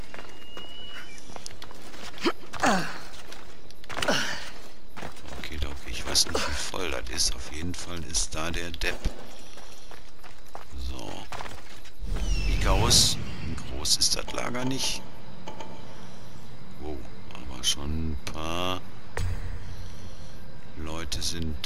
wissen, wie voll das ist. Auf jeden Fall ist da der Depp. So. Wie groß? Groß ist das Lager nicht. Oh, aber schon ein paar Leute sind